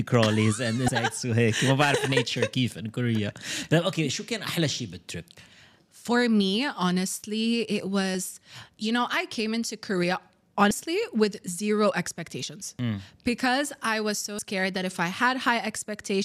crawlies and insects وهيك ما nature كيف in Korea. Then, okay, شو كان أحلى شيء بالترip؟ For me, honestly, it was, you know, I came into Korea honestly with zero expectations mm. because I was so scared that if I had high expectations,